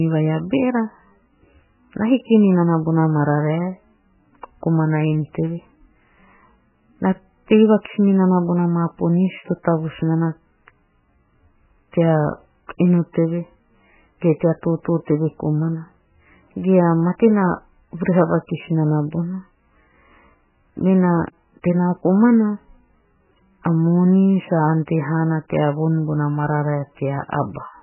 na hiki ninana bona mararae komana inu teve. Na tei vakis minana bona maa ponis to tavus nana tea inu teve ge tea totoo teve komana. Ge a mate vurahe vakis nana bona. mena te naa komana. a moni sa ante haana tea von bona mararae tea aba.